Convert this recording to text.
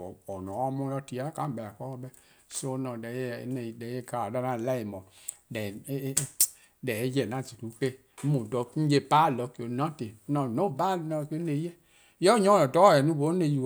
or 'di 'do ti :dao 'i :ka :on beh-a :kaa or 'beh. So 'on se deh 'ye 'gabaa 'de 'an life 'di eh :mor deh :daa eh 'ye-dih 'an :zulu 'kle, 'on mu dha 'on bad lucky 'o nothing, 'on :se-' no bad lucky 'ye. :mor eh 'dhu nyor :ne dha or taa-eh mlor :yee' 'on se-eh yubo